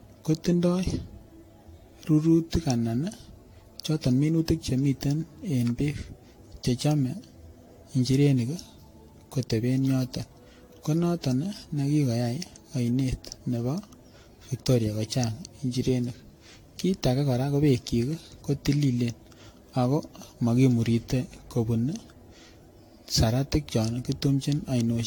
kotindoi rurutik ana choton minutik chemiten en beek chechome inchirenik koteben yoton ko noton nii nekikoyai oinet nebo Victoria kochang inchirenik kit age koraa ko beek kyik kotililen ako mokimurite kobun saratik cho kiyumchi aoinoshek